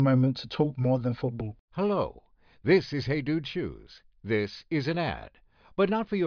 moment to talk more than football. Hello, this is Hey Dude Shoes. This is an ad, but not for your